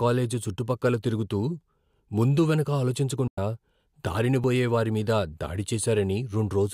college చుట్టుపక్కల తిరుగుతూ, ముందు వెనక ఆలోచించకుండా దారినపోయే వారి మీద దాడి చేసారని రెండు రోజుల